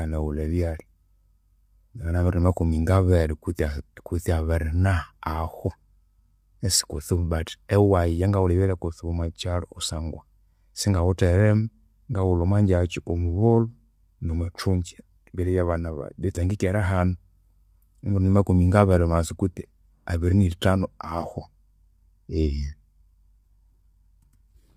erighulha ebyalya. Oho ngabare amakumi ngabiri kwitsi abiri na ahu isikutsibu but ewayi yangaghulha ebyalya kutsibu omwakyalu kusangwa singawithe irima. Ngaghulha omwanjakya, omwigholho nomwithunji ebyalya byabana bayi betu ahangikere hanu nimirundi makumi ngabiri masa kwitsi abiri nithanu ahu.